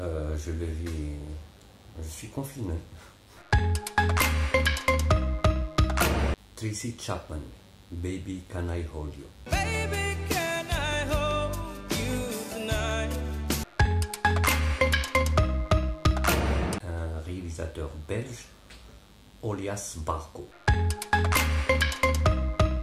Euh, je le vis. Je suis confiné. Tracy Chapman, Baby Can I Hold You? Baby, can I hold you Un réalisateur belge, Olias Barco.